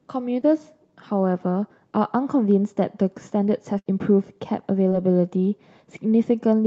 commuters however are unconvinced that the standards have improved cab availability significantly